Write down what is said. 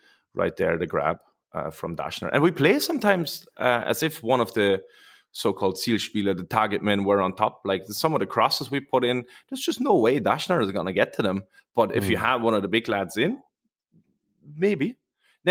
right there, to grab uh, from Daschner. And we play sometimes uh, as if one of the so-called Zielspieler, the target men were on top. Like some of the crosses we put in, there's just no way Daschner is going to get to them. But mm. if you mm. have one of the big lads in, maybe.